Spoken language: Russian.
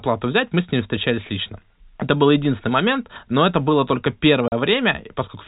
предоплату взять, мы с ними встречались лично. Это был единственный момент, но это было только первое время, поскольку в